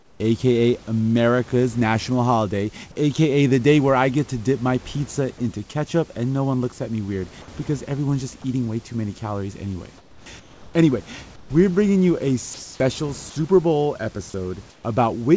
aka America's national holiday, aka the day where I get to dip my pizza into ketchup and no one looks at me weird because everyone's just eating way too many calories anyway. Anyway, we're bringing you a special Super Bowl episode about Whitney